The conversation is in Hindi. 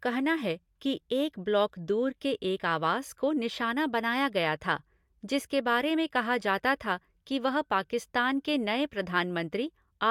कहना है कि एक ब्लॉक दूर के एक आवास को निशाना बनाया गया था, जिसके बारे में कहा जाता था कि वह पाकिस्तान के नए प्रधानमंत्री